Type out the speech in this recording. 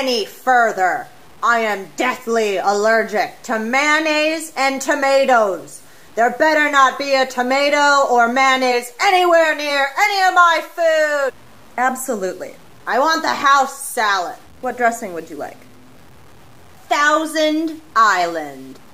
any further, I am deathly allergic to mayonnaise and tomatoes. There better not be a tomato or mayonnaise anywhere near any of my food! Absolutely. I want the house salad. What dressing would you like? Thousand Island.